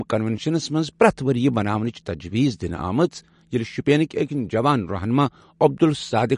conventions منٛز پرٛتھ ؤرۍیہٕ مناونٕچ تَجویٖز دِنہٕ آمٔژ ییٚلہِ شُپینٕکۍ أکۍ جوان رَہنُما عبدالصادِق